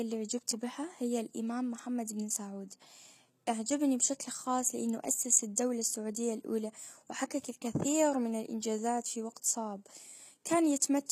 اللي اعجبت بها هي الامام محمد بن سعود اعجبني بشكل خاص لانه اسس الدولة السعودية الاولى وحقق الكثير من الانجازات في وقت صعب كان يتمتع